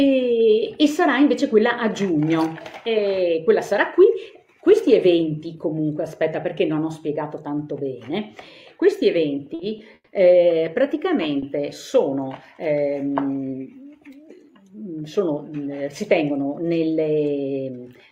E, e sarà invece quella a giugno, e quella sarà qui questi eventi, comunque, aspetta perché non ho spiegato tanto bene, questi eventi eh, praticamente sono... Ehm, Mm, sono, mm, eh, si tengono nelle mm,